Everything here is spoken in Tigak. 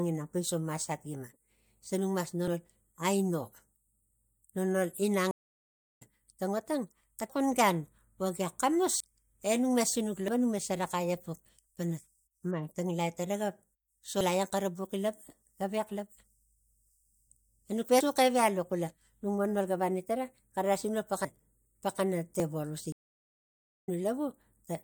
ina poiso masat gima xisang nuk mas nonol aino nonol inang tang otang xetaxum gan vo gia xamus enuk me sinuk lava nuk me saraxai epux pana man ta lait ara sola eang xara vbuxi lava gavex lava e tava xara lasanugi lo paxana paxana tevol usigi lavu ta